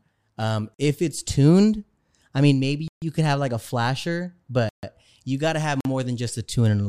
Um, if it's tuned, I mean, maybe you could have like a flasher, but you got to have more than just a tune in a